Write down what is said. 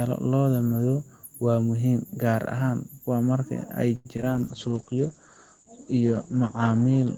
helo lo'da madow waa muhiim, gaar ahaan marka ay jiraan suuqyo iyo macaamiil